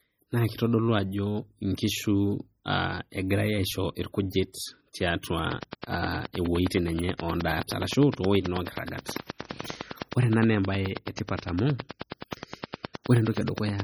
kitodolu ajo nkishu egirae aisho irkujit tiatua aa wuejitin enye oondaat arashu towuejitin enye onkirragat. Ore ena naa embae etipat amu ore entoki edukuya